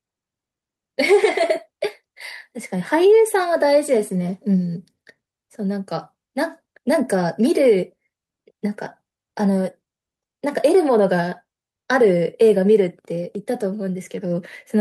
確かに俳優さんは大事ですね。うん。そう、なんか、な、なんか見る、なんか、あの、なんか得るものがある映画見るって言ったと思うんですけど、そう